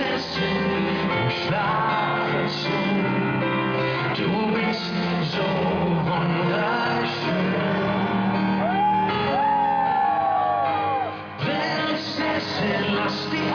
Prinzessin im Schlafe zu. wunderschön. Prinzessin, lass die